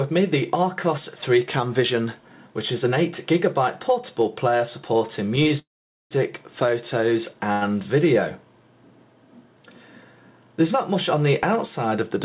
with me the ARCHOS 3Cam Vision, which is an 8GB portable player supporting music, photos and video. There's not much on the outside of the